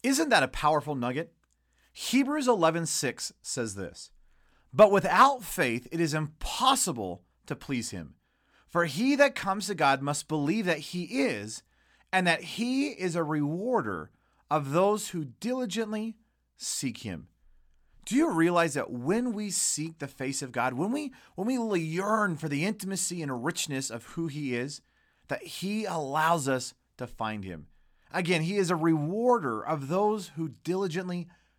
Isn't that a powerful nugget? Hebrews 11:6 says this, "But without faith it is impossible to please him. For he that comes to God must believe that he is and that he is a rewarder of those who diligently seek him." Do you realize that when we seek the face of God, when we when we yearn for the intimacy and richness of who he is, that he allows us to find him. Again, he is a rewarder of those who diligently